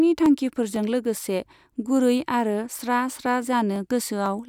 थांखिफोरजों लोगोसे गुरै आरो स्रा स्रा जानो गोसोआव